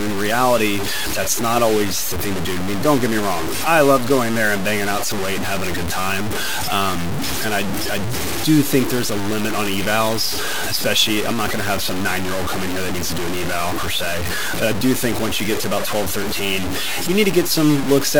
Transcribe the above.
in reality, that's not always the thing to do. I mean, don't get me wrong. I love going there and banging out some weight and having a good time. Um, and I I do think there's a limit on evals, especially I'm not going to have some nine year old come in here that needs to do an eval per se. But I do think once you get to about 12, 13, you need to get some looks